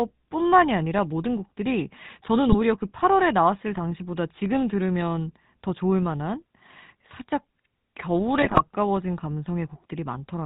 그거뿐만이 아니라 모든 곡들이 저는 오히려 그 8월에 나왔을 당시보다 지금 들으면 더 좋을 만한 살짝 겨울에 가까워진 감성의 곡들이 많더라고요.